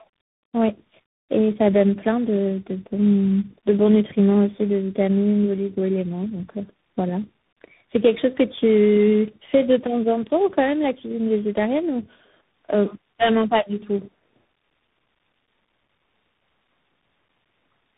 ouais. Et ça donne plein de, de bons, de bons nutriments aussi, de vitamines, d'oligo-éléments, donc euh, voilà. C'est quelque chose que tu fais de temps en temps quand même, la cuisine végétarienne, ou euh, vraiment pas du tout?